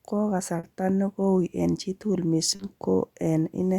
Kokasartaa negouui en chitugul mising' ko en inee.